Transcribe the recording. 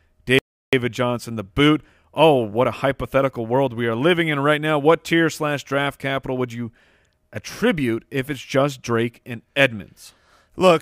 David Johnson the boot? oh, what a hypothetical world we are living in right now. What tier slash draft capital would you attribute if it's just Drake and Edmonds? Look,